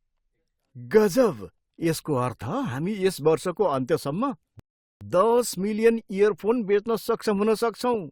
गजब! यसको अर्थ हामी यस वर्षको अन्त्यसम्म दस मिलियन इयरफोन बेच्न सक्षम हुन सक्छौँ!